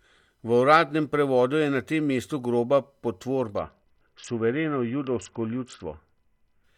V uradnem prevodu je na tem mestu groba potvorba: "suvereno judovsko ljudstvo".